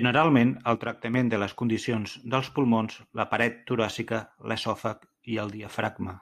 Generalment el tractament de les condicions dels pulmons, la paret toràcica, l'esòfag i el diafragma.